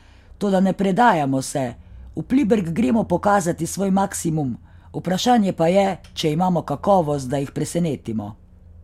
Toda ne predajamo se, v Pliberk gremo pokazati svoj maksimum, vprašanje pa je, če imamo kakovost, da jih presenetimo.